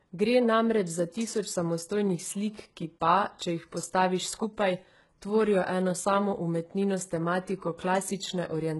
Gre namreč za tisoč samostojnih slik, ki pa, če jih postaviš skupaj, tvorijo eno samo umetnino s tematiko klasične